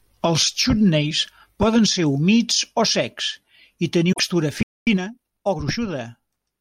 Els chutneys poden ser humits o secs i tenir textura fina o gruixuda.